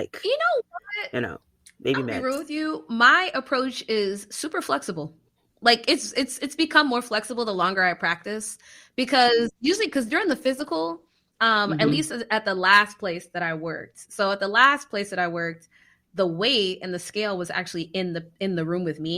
Like, you know, what? you know, Maybe I agree with you. My approach is super flexible. Like it's it's it's become more flexible the longer I practice because usually because during the physical, um, mm-hmm. at least at the last place that I worked. So at the last place that I worked, the weight and the scale was actually in the in the room with me.